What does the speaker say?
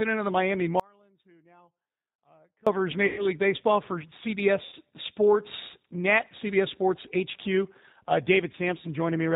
of the Miami covers Major League Baseball for CBS Sports Net, CBS Sports HQ. Uh, David Samson joining me